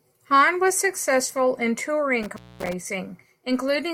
Hahne was successful in touring racing, including